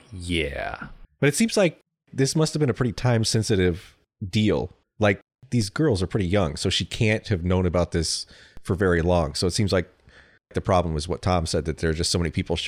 yeah. But it seems like this must have been a pretty time sensitive deal. Like, these girls are pretty young, so she can't have known about this for very long. So it seems like the problem was what Tom said that there are just so many people